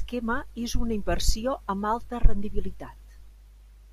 l'esquema és una inversió amb alta rendibilitat.